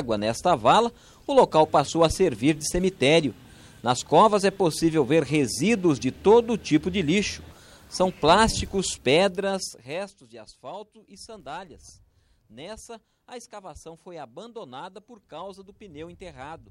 nesta vala, o local passou a servir de cemitério. Nas covas é possível ver resíduos de todo tipo de lixo. São plásticos, pedras, restos de asfalto e sandálias. Nessa, a escavação foi abandonada por causa do pneu enterrado.